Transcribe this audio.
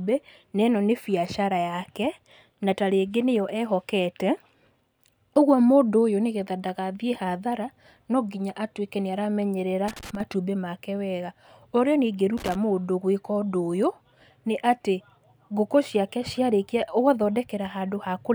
na ĩno nĩ biacara yake na ta rĩngĩ nĩyo ehokete. Ũguo mũndũ ũyũ nĩgetha ndagathiĩ hathara no nginya atuĩke nĩ aramenyerera matumbĩ make wega. Ũrĩa niĩ ingĩruta mũndũ wĩra ũyũ nĩ atĩ, ngũkũ ciake ciarĩkia ũgathondekera handũ ha